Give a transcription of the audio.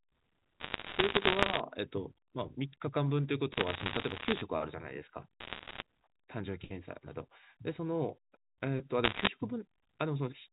ということは、えっと、まあ、3日間分ということは、その、例えば給食あるじゃないですか。誕生日検査など。で、その、えっと、あ、でも9食分、あ、でもその、ひ